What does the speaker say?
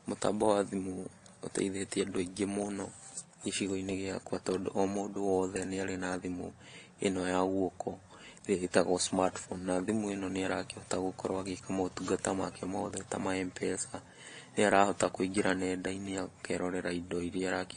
,mũtambo wa thimũ ũteithĩtie andũ aingĩ mũno gĩcigo-inĩ gĩakwa , tondũ o mũndũ wothe nĩ arĩ na thimũ ĩno ya gwoko ĩrĩa ĩtagwo smartphone, na thimũ ĩno nĩ arakĩhota gũkorwo agĩĩka mũtungata make mothe ta ma Mpesa, nĩ arahota kũingĩra nenda-inĩ akerorera indo iria arakĩenda